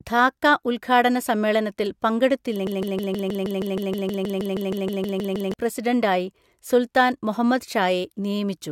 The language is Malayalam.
ധാക്ക ഉദ്ഘാടന സമ്മേളനത്തിൽ പങ്കെടുത്തില്ലെങ്കിലും പ്രസിഡൻ്റായി സുൽത്താൻ മുഹമ്മദ് ഷായെ നിയമിച്ചു.